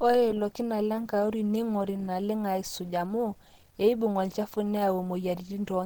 ore ilo kina lenkauri neing'ori naleng aaisuj amu eibung olchafu neyau imweyiaritin